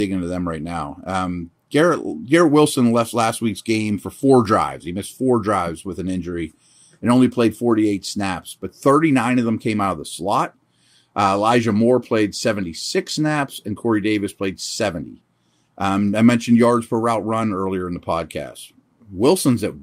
dig into them right now. Um, Garrett, Garrett Wilson left last week's game for four drives. He missed four drives with an injury and only played 48 snaps, but 39 of them came out of the slot. Uh, Elijah Moore played 76 snaps, and Corey Davis played 70. Um, I mentioned yards per route run earlier in the podcast. Wilson's at